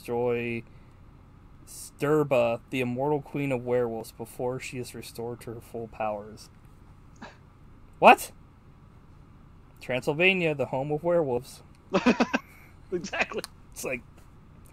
destroy Stirba, the immortal queen of werewolves, before she is restored to her full powers. What? Transylvania, the home of werewolves. exactly. It's like,